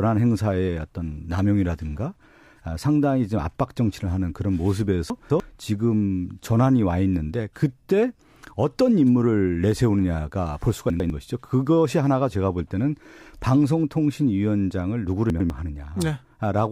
권한 행사의 어떤 남용이라든가 아, 상당히 좀 압박 정치를 하는 그런 모습에서 지금 전환이 와 있는데 그때 어떤 인물을 내세우느냐가 볼 수가 있는 것이죠. 그것이 하나가 제가 볼 때는 방송통신위원장을 누구를 임명하느냐. 라고